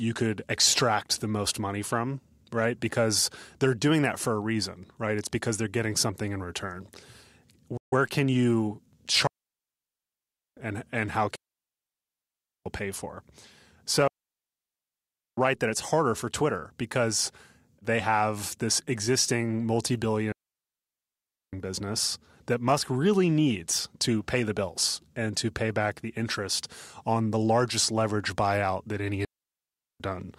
you could extract the most money from, right? Because they're doing that for a reason, right? It's because they're getting something in return. Where can you chart and and how can they'll pay for? So, right that it's harder for Twitter because they have this existing multi-billion business that Musk really needs to pay the bills and to pay back the interest on the largest leverage buyout that any done.